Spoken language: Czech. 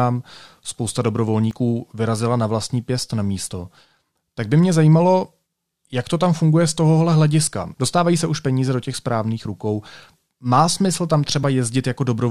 spousta dobrovolníků vyrazila na vlastní pěst na místo. Tak by mě zajímalo, jak to tam funguje z tohohle hlediska? Dostávají se už peníze do těch správných rukou. Má smysl tam třeba jezdit jako